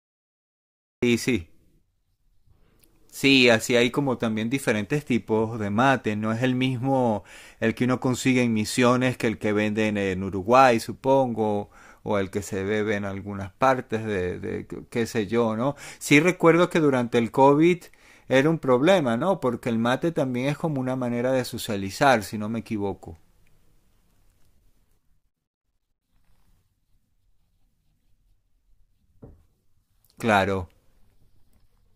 Sí, sí. Sí, así hay como también diferentes tipos de mate. No es el mismo el que uno consigue en Misiones que el que venden en Uruguay, supongo, o el que se bebe en algunas partes de, de qué sé yo, ¿no? Sí recuerdo que durante el COVID era un problema, ¿no? Porque el mate también es como una manera de socializar, si no me equivoco. Claro.